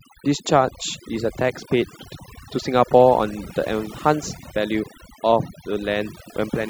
this charge is a tax paid to Singapore on the enhance value of the land when planning